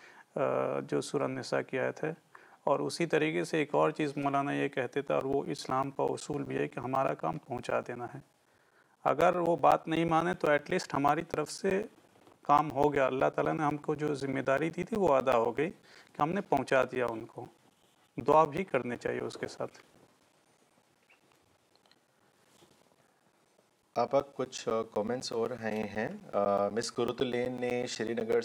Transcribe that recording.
जो सुरनसा की आयत है और उसी तरीके से एक और चीज़ मौलाना ये कहते थे और वो इस्लाम का उसूल भी है कि हमारा काम पहुंचा देना है अगर वो बात नहीं माने तो एटलीस्ट हमारी तरफ से काम हो गया अल्लाह ताला ने हमको जो जिम्मेदारी दी थी वो अदा हो गई कि हमने पहुंचा दिया उनको दुआ भी करने चाहिए उसके साथ आप कुछ कमेंट्स और आए हैं मिस कुरुतुलेन ने श्रीनगर